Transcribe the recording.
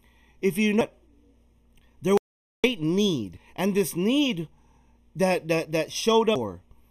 if you that there great need and this need that that that showed up door.